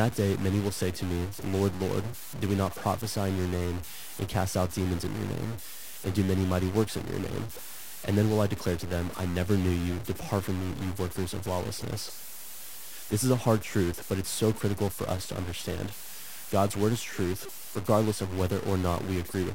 that day, many will say to me, Lord, Lord, did we not prophesy in your name, and cast out demons in your name, and do many mighty works in your name? And then will I declare to them, I never knew you. Depart from me, you workers of lawlessness. This is a hard truth, but it's so critical for us to understand. God's word is truth, regardless of whether or not we agree with